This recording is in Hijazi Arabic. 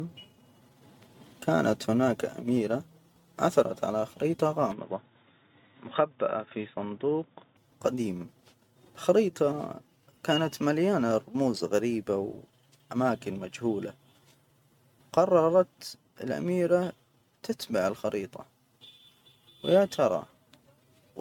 كانت هناك أميرة عثرت على خريطة غامضة مخبئة في صندوق قديم. خريطة كانت مليانة رموز غريبة، وأماكن مجهولة. قررت الأميرة تتبع الخريطة. ويا ترى